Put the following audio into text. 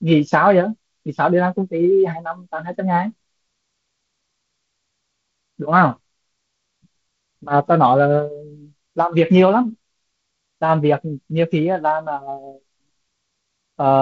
nghĩ sao vậy nghĩ sao đi làm công ty 2 năm tăng hai trăm ngàn đúng không mà tao nói là làm việc nhiều lắm làm việc nhiều khi á, làm ờ, ờ,